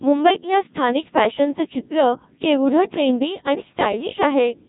मुंबईतल्या स्थानिक फॅशनचं चित्र केवढं ट्रेंडी आणि स्टायलिश आहे!